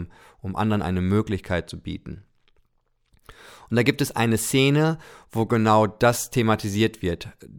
um anderen eine Möglichkeit zu bieten. Und da gibt es eine Szene, wo genau das thematisiert wird